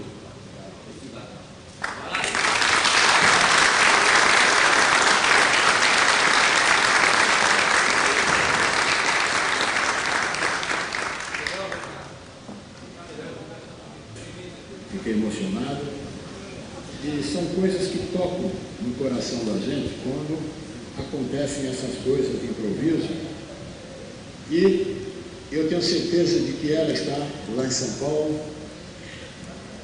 fiquei emocionado. E são coisas que tocam no coração da gente quando acontecem essas coisas de improviso. E eu tenho certeza de que ela está lá em São Paulo,